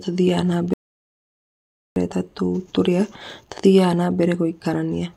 tũthiaga na mbere tũhengereta tũu tũrĩa tũthiaga na mbere gũikarania.